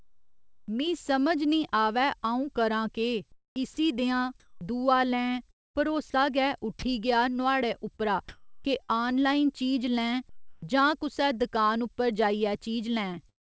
मीं समझ निं आवै अ'ऊं करां केह् इसी देआं दूआ लैं भरोसा गै उट्ठी गेआ नुआढ़ै उप्परा के आनलाइन चीज लैं जां कुसै दकान उप्पर जाइयै चीज लैं।